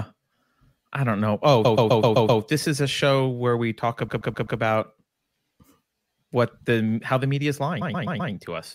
I don't know. Oh, this is a show where we talk about what the how the media is lying to us,